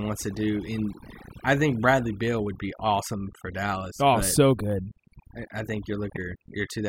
wants to do. And I think Bradley Beal would be awesome for Dallas. Oh, so good. I, I think you're looking your your